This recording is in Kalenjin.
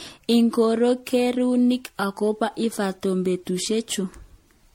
Ingoro kere'nguk okobo Everton betusyechu?